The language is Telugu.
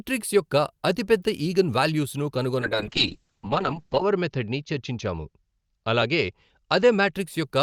మాట్రిక్స్ యొక్క అతిపెద్ద ఈగన్ వాల్యూస్ ను కనుగొనడానికి మనం పవర్ మెధడ్ ని చర్చించాము అలాగే అదే మాట్రిక్స్ యొక్క